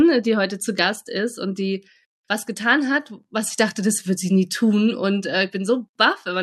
die heute zu Gast ist und die was getan hat, was ich dachte, das wird sie nie tun. Und äh, ich bin so baff immer